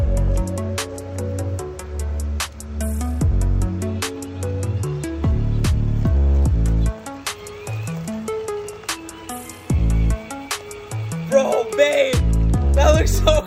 babe.